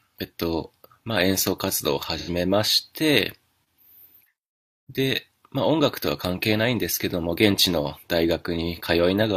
えっと、まあ、演奏活動を始めまして、で、まあ、音楽とは関係ないんですけども、現地の大学に通いなが